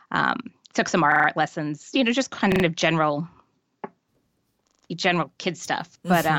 Um, took some art lessons, you know, just kind of general general kid stuff. But mm-hmm.